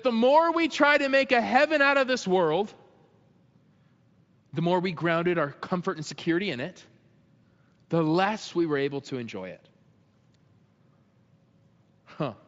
the more we try to make a heaven out of this world, the more we grounded our comfort and security in it, the less we were able to enjoy it. Huh.